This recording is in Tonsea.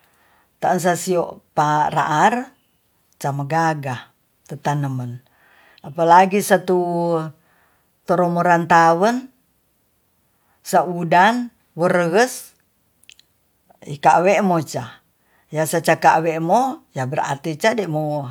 tansasio taansasiopa ra ar camagaga tu tanemen apalagi satu teremorantawen saudan woreges ika'we moca yasecaka awemo ya berarti ca de'mo-